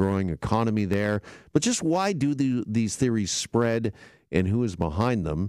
growing economy there. But just why do the, these theories spread and who is behind them?